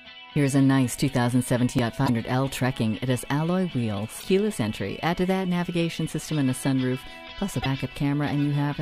Here's a nice 2017 Fiat 500L trekking. It has alloy wheels, keyless entry, add to that navigation system and a sunroof, plus a backup camera, and you have